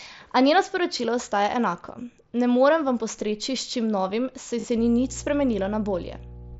A njeno sporočilo ostaja enako: "Ne morem vam postreči s čim novim, saj se ni nič spremenilo na bolje.